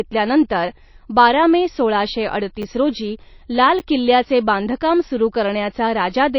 घेतल्यानंतर बारा मे सोळाशे अडतीस रोजी लाल किल्ल्याचे बांधकाम सुरू करण्याचा राजादेश